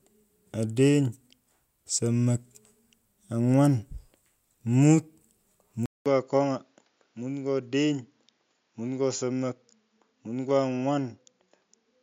odeny. somok. anywan. mut. mut ngo akong’a. mut nye odeny. mut nyo somok. mut ngo anywan.